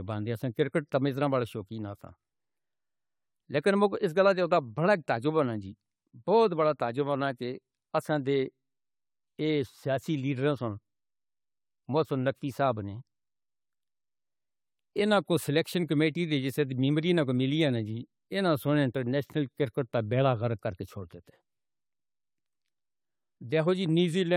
بند کر کرکٹ تمیز نام بڑا شوقین تھا۔ لیکن اِس گالا چوڑا بڑا تعجب نا جی بہت بڑا تعجب ہے کہ اَیسں دے یے سیاسی لیڈر ہیں۔ محسن نقوی صاحب نے۔ اِن کو سلیکشن کمیٹی نے جیسے میں بنا ملیاں نا جی اِن انٹرنیشنل کرکٹ پر بڑا گھر کرکے چھوڑ دیتے ہیں۔ دیکھو جی نیوزی